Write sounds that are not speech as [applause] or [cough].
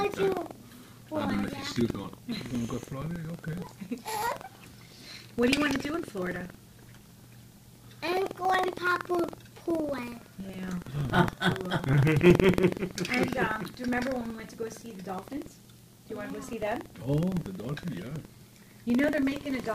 don't know if he's still gone. you going to go Florida? Okay. [laughs] what do you want to do in Florida? I'm going to Papu's pool. Yeah. [laughs] [laughs] and um, do you remember when we went to go see the dolphins? Do you want to go see them? Oh, the dolphins, yeah. You know they're making a